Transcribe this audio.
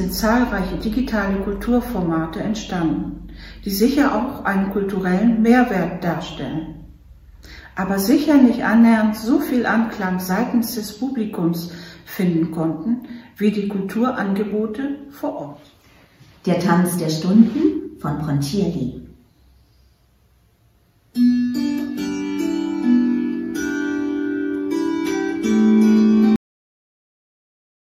zahlreiche digitale Kulturformate entstanden, die sicher auch einen kulturellen Mehrwert darstellen. Aber sicher nicht annähernd so viel Anklang seitens des Publikums finden konnten, wie die Kulturangebote vor Ort. Der Tanz der Stunden von Bronchieri.